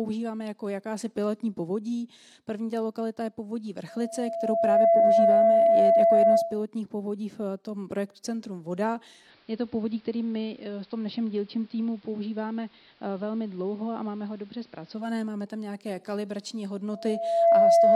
používáme jako jakási pilotní povodí. První ta lokalita je povodí Vrchlice, kterou právě používáme jako jedno z pilotních povodí v eh, tom projektu Centrum Voda. Je to povodí, který my v tom našem dílčím týmu používáme velmi dlouho a máme ho dobře zpracované, máme tam nějaké kalibrační hodnoty a z tohohle